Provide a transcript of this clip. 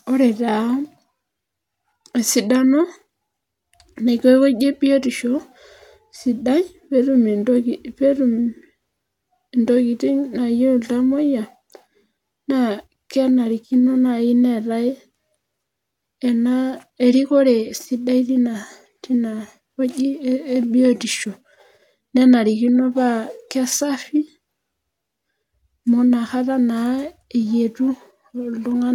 ore taa esidano naiko ewueji ebiotisho sidai pee etum intokitin naayieu iltamoyia, naa kenarikino naaji neetae erikore sidai teina toki ebiotisho. nenarikino paa kisafi, amu inakata aeyietu